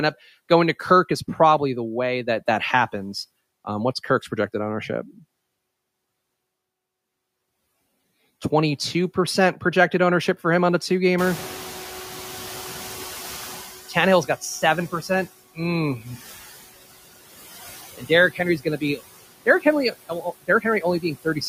Going to Kirk is probably the way that that happens. Um, what's Kirk's projected ownership? 22% projected ownership for him on the two gamer. Tannehill's got 7%. Mm. And Derrick Henry's going to be Derrick Henry. Uh, Derrick Henry only being